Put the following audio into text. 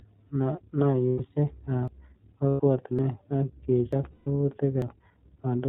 noiyosiek ab kokwotinwek ak kechop mogutik ab